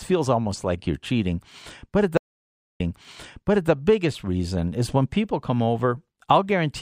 feels almost like you're cheating. But the biggest reason is when people come over I'll guarantee